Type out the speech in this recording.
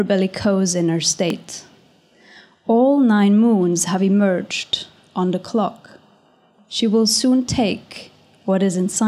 bellicose inner state. All nine moons have emerged on the clock she will soon take what is inside